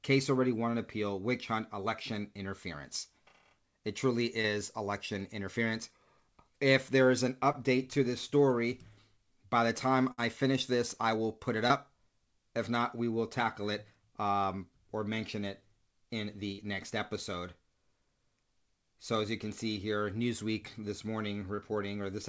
Case already won an appeal. Witch hunt, election interference. It truly is election interference if there is an update to this story, by the time I finish this, I will put it up. If not, we will tackle it um, or mention it in the next episode. So, as you can see here, Newsweek this morning reporting or this